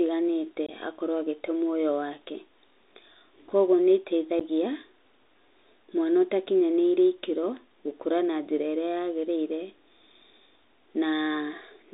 matiganĩte, akorwo agĩte muoyo wake. Koguo nĩ ĩteithagia mwana ũtakinyanĩire ikĩro gũkũra na njĩra ĩrĩa yaagĩrĩire na